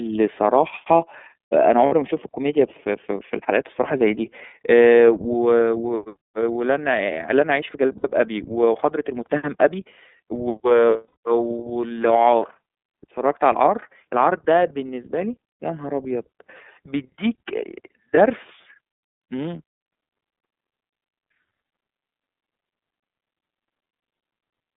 صراحه آه، انا عمري ما اشوف الكوميديا في في في الحلقات الصراحه زي دي آه، و و ولن لن اعيش في جلباب ابي وحضره المتهم ابي و- والعار اتفرجت على العار العار ده بالنسبه لي يا نهار ابيض بيديك درس امم